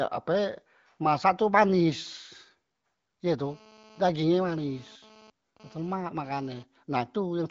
ape masak tu manis ye tu, daging e manis ikam sema makan e na tu yang